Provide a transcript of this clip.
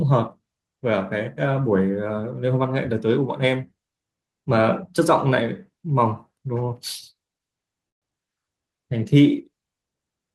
hợp với cả cái ờ, buổi ờ, liên hoan văn nghệ đợt tới của bọn em mà chất giọng lại mỏng đúng không thành thị